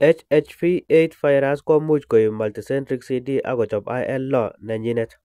HHV 8 Virusi komuch koib multicentric CD akochob IL 6 nenyinet